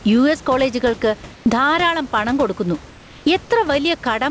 US കോളേജുകൾക്ക് ധാരാളം പണം കൊടുക്കുന്നു , എത്ര വലിയ കടമാ